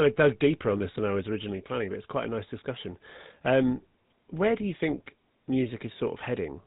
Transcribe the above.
of dug deeper on this than I was originally planning, but it's quite a nice discussion. Um, where do you think music is sort of heading